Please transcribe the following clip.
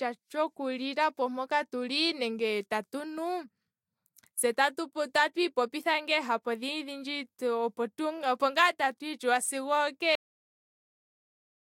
tsha tshoku lila po peshala mpoka tuli, nenge tatu nu tse tatu ipopitha ngaa ehapu odhindji opo ngaa tatu itshuwa sigo okee, apukala